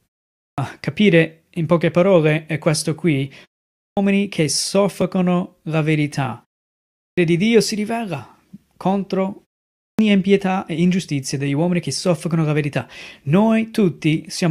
capire in poche parole è questo qui. Uomini che soffocano la verità. di Dio si rivela contro ogni impietà e ingiustizia degli uomini che soffrono la verità. Noi tutti siamo